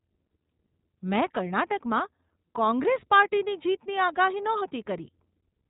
મેં કર્ણાટકમાં કોંગ્રેસ પાર્ટીની જીતની આગાહી નહોતી કરી.